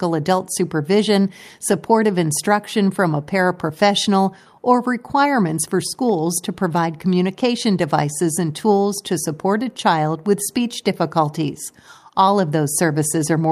adult supervision, supportive instruction from a paraprofessional, or requirements for schools to provide communication devices and tools to support a child with speech difficulties. All of those services are more